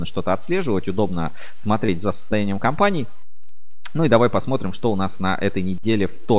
что-то отслеживать, удобно смотреть за состоянием компаний. Ну и давай посмотрим, что у нас на этой неделе в